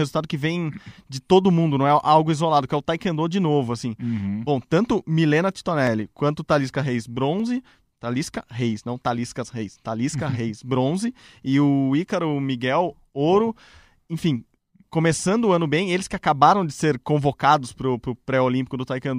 resultado que vem de todo mundo, não é algo isolado, que é o taekwondo de novo, assim. Uhum. Bom, tanto Milena Titonelli quanto Talisca Reis bronze, Talisca Reis, não Taliscas Reis, Talisca uhum. Reis bronze e o Ícaro Miguel ouro enfim, começando o ano bem, eles que acabaram de ser convocados para o pré-olímpico do Taekwondo,